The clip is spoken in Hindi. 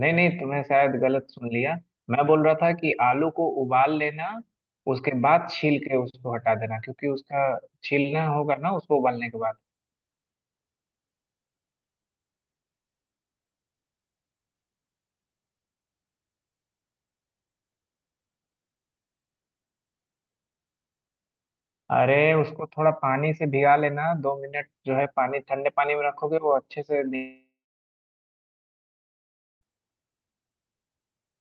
नहीं नहीं तुमने शायद गलत सुन लिया मैं बोल रहा था कि आलू को उबाल लेना उसके बाद छील के उसको हटा देना क्योंकि उसका छीलना होगा ना उसको उबालने के बाद अरे उसको थोड़ा पानी से भिगा लेना दो मिनट जो है पानी ठंडे पानी में रखोगे वो अच्छे से